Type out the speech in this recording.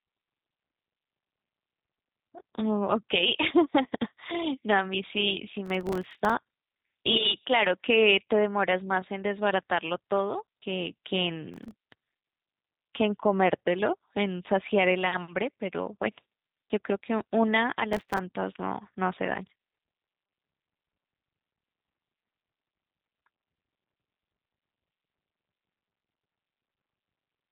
Oh, ok. No, a mí sí, sí me gusta. Y claro que te demoras más en desbaratarlo todo que, que en que en comértelo, en saciar el hambre, pero bueno, yo creo que una a las tantas no, no hace daño.